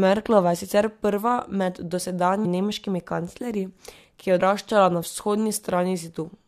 Merklova je sicer prva med dosedanjimi nemškimi kanclerji, ki je odraščala na vzhodni strani zidu.